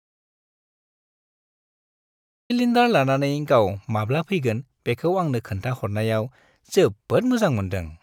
Cylinder लानानै गाव माब्ला फैगोन बेखौ आंनो खोनथा हरनायाव जोबोद मोजां मोनदां।